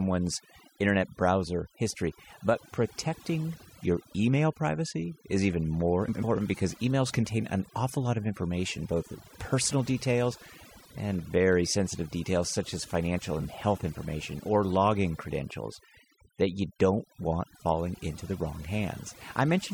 someone's internet browser history, but protecting your email privacy is even more important because emails contain an awful lot of information, both personal details and very sensitive details such as financial and health information or login credentials that you don't want falling into the wrong hands. I mentioned